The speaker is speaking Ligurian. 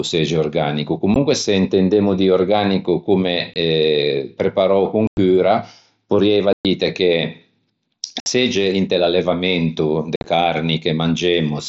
segge organico, comunque se intendemmo dî organico comme preparou con cura, porrieiva dite che segge inte l'allevamento de carni che mangemmo,